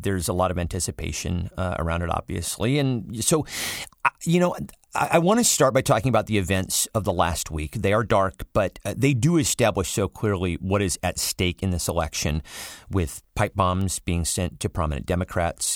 there's a lot of anticipation uh, around it, obviously. And so, you know, I, I want to start by talking about the events of the last week. They are dark, but uh, they do establish so clearly what is at stake in this election with pipe bombs being sent to prominent Democrats